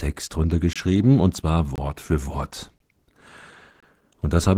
Text runtergeschrieben und zwar Wort für Wort. Und das habe